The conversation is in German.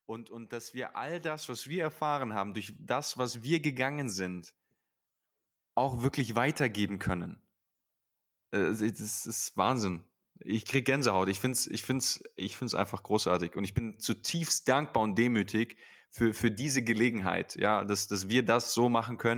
und, und dass wir all das, was wir erfahren haben, durch das, was wir gegangen sind, auch wirklich weitergeben können. Das äh, ist Wahnsinn ich krieg Gänsehaut. Ich find's, ich find's, ich find's einfach großartig. Und ich bin zutiefst dankbar und demütig für, für diese Gelegenheit. Ja, dass, dass wir das so machen können,